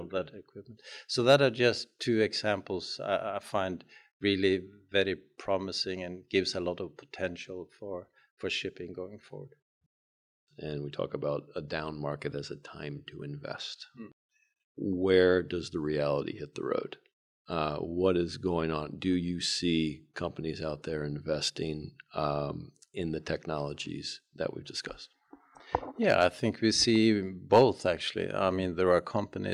of that equipment. So that are just two examples I, I, find really very promising and gives a lot of potential for for shipping going forward. And we talk about a down market as a time to invest. Mm where does the reality hit the road? Uh, what is going on? Do you see companies out there investing um, in the technologies that we've discussed? Yeah, I think we see both actually. I mean, there are companies